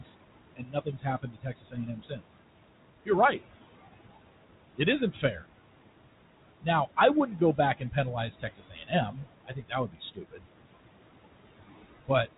and nothing's happened to Texas A&M since. You're right. It isn't fair. Now, I wouldn't go back and penalize Texas A&M. I think that would be stupid. But